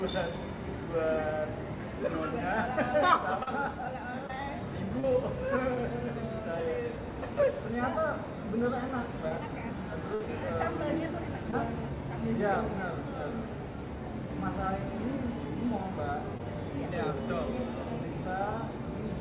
buat buat nyonya oleh ibu. Saya ternyata bener enak, nah, Terus eh, sambalnya tuh enak. Iya, benar. Masalah ini mau, Mbak. Iya, betul.